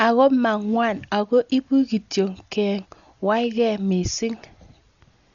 Ako mang'wan ako ipu kitio keng'warkei mising'